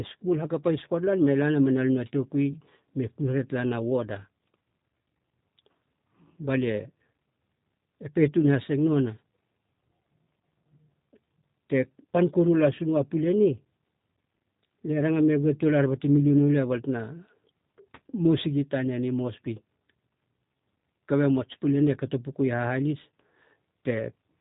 skul hakapaia i scotlan me lana mena lueiena a toukui me kui here talana woda. Balia e pe tuun haseg, noana, te pan koru has noa a pula eni, alia e ranga megou e toular bate mi luenou lia balia tena mous gia i tanen i moresby kaba e moa, a tsi pula eni e kato pukuia i hahaliis te